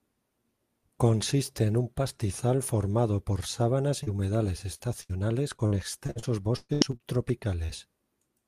Consiste en un pastizal formado por sabanas y humedales estacionales con extensos bosques subtropicales.